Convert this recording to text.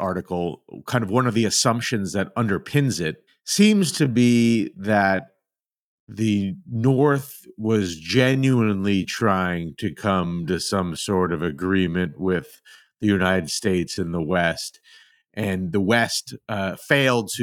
article. Kind of one of the assumptions that underpins it seems to be that the North was genuinely trying to come to some sort of agreement with the United States and the West, and the West uh, failed